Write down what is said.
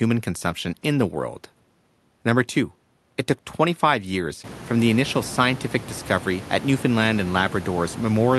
human consumption in the world. Number two, it took 25 years from the initial scientific discovery at Newfoundland and Labrador's Memorial